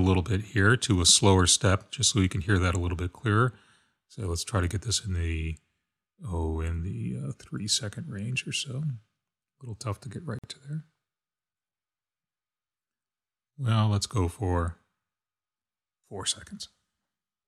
little bit here to a slower step, just so you can hear that a little bit clearer. So let's try to get this in the, oh, in the uh, three second range or so. A little tough to get right to there. Well, let's go for four seconds.